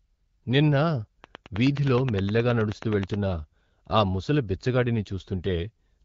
నిన్న వీధిలో మెల్లగా నడుస్తూ వెళ్తున్న ఆ ముసలి బిచ్చగాడిని చూస్తుంటే